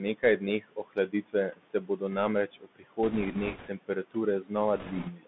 nekaj dneh ohladitve se bodo namreč v prihodnjih dneh temperature znova dvignile.